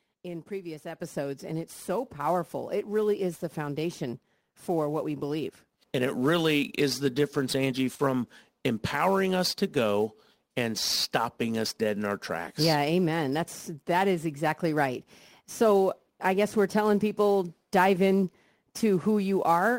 in previous episodes, and it's so powerful. It really is the foundation for what we believe. And it really is the difference, Angie, from empowering us to go and stopping us dead in our tracks. Yeah, amen. That's that is exactly right. So I guess we're telling people dive in to who you are